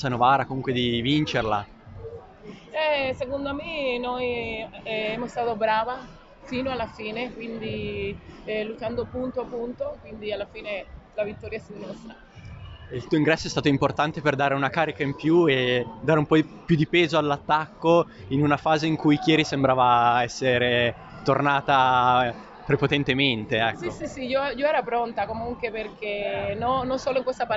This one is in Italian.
a Novara comunque di vincerla? Eh, secondo me noi siamo eh, stati bravi fino alla fine, quindi eh, luciando punto a punto, quindi alla fine la vittoria si nostra il tuo ingresso è stato importante per dare una carica in più e dare un po' più di peso all'attacco in una fase in cui Chieri sembrava essere tornata prepotentemente. Ecco. Sì, sì, sì, yo, yo era pronta comunque perché no, non solo in questa